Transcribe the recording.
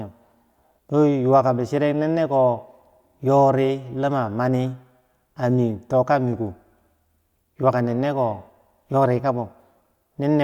yuwa ka bichirek nen- neko, yori luma mani, ami tocha, miko, yuwaka nenneko yori kabo nenno